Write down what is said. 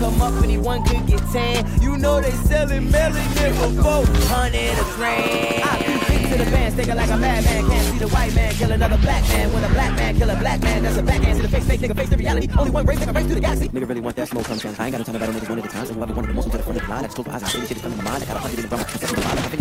come up, anyone could get tan. You know they selling melanin for 400 a grand. I to the bands, thinking like a madman. Can't see the white man kill another black man. When a black man kill a black man, that's a backhand to the face. Fake nigga face the reality. Only one race, nigga race through the galaxy. Nigga really want that smoke, come challenge. I ain't got no time to battle niggas one at a time. So whoever wanted the most, went to the front of the line. I just close my eyes and I say this shit that come to my mind. I got a hundred in the drama. I'm something the Like my fingers